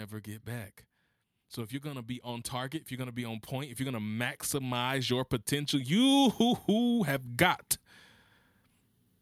never get back. So if you're going to be on target, if you're going to be on point, if you're going to maximize your potential, you have got